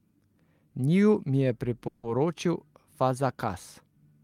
Njiju mi je priporočil Fazakas.